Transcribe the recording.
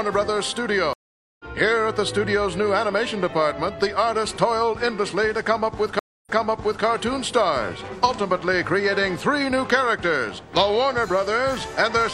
Brothers Studio. Here at the studio's new animation department, the artist toiled endlessly to come up with cartoon stars, ultimately creating three new characters the Warner Brothers and their